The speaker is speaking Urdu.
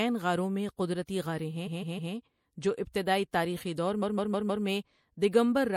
جین غاروں میں قدرتی غاریں ہیں جو ابتدائی تاریخی دور میں دگمبر